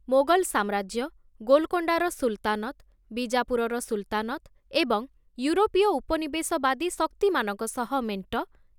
ମୋଗଲ୍‌ ସାମ୍ରାଜ୍ୟ, ଗୋଲକୋଣ୍ଡାର ସୁଲତାନତ୍‌, ବିଜାପୁରର ସୁଲତାନତ୍‌ ଏବଂ ୟୁରୋପୀୟ ଉପନିବେଶବାଦୀ ଶକ୍ତିମାନଙ୍କ ସହ ମେଣ୍ଟ